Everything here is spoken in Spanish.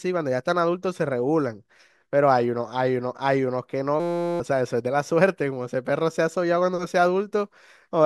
así, cuando ya están adultos se regulan, pero hay unos, hay unos, hay unos que no, o sea, eso es de la suerte, como ese perro sea sollado cuando sea adulto, o va